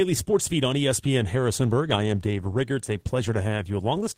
daily sports feed on ESPN Harrisonburg. I am Dave Riggert. It's a pleasure to have you along. Let's